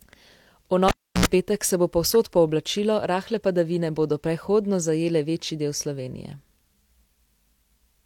V petek se bo povsod pooblačilo, rahle padavine bodo prehodno zajele večji del Slovenije.